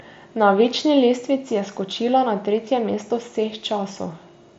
Na večni lestvici je skočila na tretje mesto vseh časov.